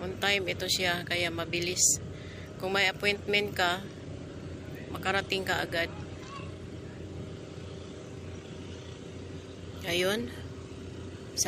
on time ito siya kaya mabilis. Kung may appointment ka, makarating ka agad. Ayun